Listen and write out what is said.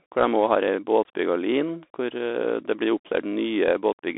Hvor dem óg har ei båtbyggerlinje, hvor det blir opplært nye båtbyggere.